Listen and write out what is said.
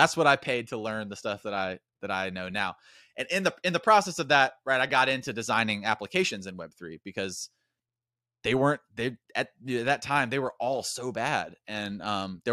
that's what I paid to learn the stuff that I that I know now. And in the in the process of that, right, I got into designing applications in Web three because they weren't they at that time they were all so bad, and um, there